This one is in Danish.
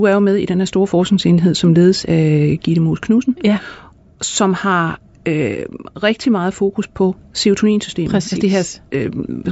er jo med i den her store forskningsenhed, som ledes af Gitte Moos Knudsen, ja. som har øh, rigtig meget fokus på serotoninsystemet. Præcis. Altså det her øh,